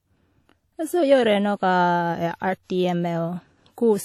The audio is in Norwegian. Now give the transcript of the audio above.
Og så gjøre nokka, ja, artig hjemme, og kose